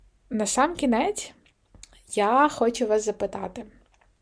На сам кінець я хочу вас запитати,